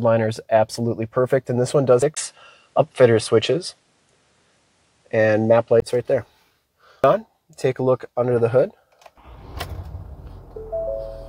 headliner is absolutely perfect and this one does six upfitter switches and map lights right there. it on, take a look under the hood.